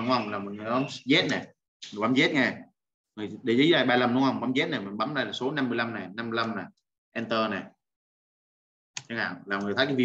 đúng không là mình bấm Z này mình bấm Z nghe mình địa chỉ là 35 đúng không bấm Z này mình bấm đây là số 55 này 55 này enter này thế nào là người thấy cái view